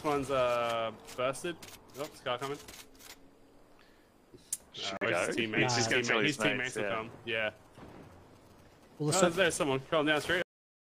one's uh bursted. Oh, Scar coming. Should uh, oh, go? His teammates. nah, his, teammates yeah. will come. Yeah. Well, oh, there's, there's someone crawling down the street. found